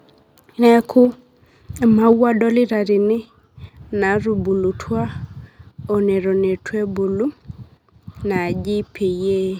nekau emaua adolta tene natubulutwa onetu ebulu